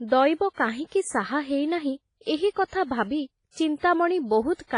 ଦଇବ କାହିଁକି ସାହା ହେଇ ନାହିଁ, ଏହି କଥା ଭାବି, ଚିନ୍ତାମଣି ବହୁତ୍